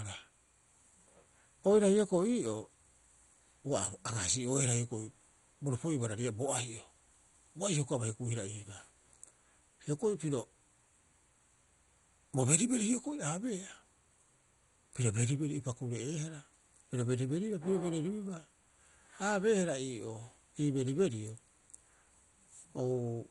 Oira hioko'i ii'oo ua agaasi'oehara hioko'i boropoi'oo barariabaa, bo ai'o, bo ai'o hioko'i abai hukuihara iibaa. Hioko'i piro, bo beriberi hioko'i a abeea, piro beriberi'upa kure'eehara, piro beriberibaa, piro beriberibaa. A abeehara ii'oo ii beriberi uu.